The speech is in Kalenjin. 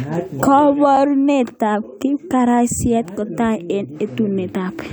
Koborunetab kipkarasit kotai eng etunetab